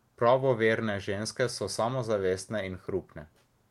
Pravoverne ženske so samozavestne in hrupne.